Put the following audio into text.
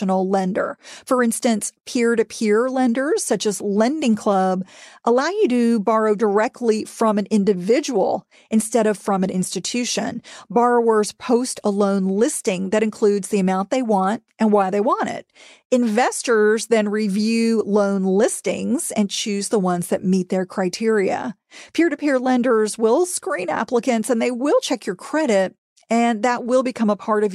lender. For instance, peer to peer lenders such as Lending Club allow you to borrow directly from an individual instead of from an institution. Borrowers post a loan listing that includes the amount they want and why they want it. Investors then review loan listings and choose the ones that meet their criteria. Peer to peer lenders will screen applicants and they will check your credit, and that will become a part of